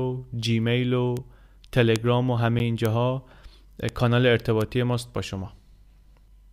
و جیمیل و تلگرام و همه اینجاها کانال ارتباطی ماست با شما